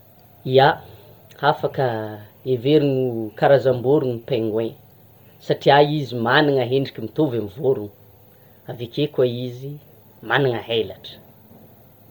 Ia! Hafaka heverina ho karazam-borona i pingouins, satria izy manana hendrika mitovy amin'ny vôrono, aveke koa izy, manana helatra.